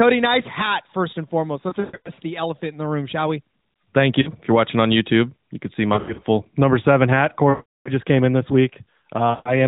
Cody, nice hat, first and foremost. Let's address the elephant in the room, shall we? Thank you. If you're watching on YouTube, you can see my beautiful number seven hat. Corey just came in this week. Uh, I am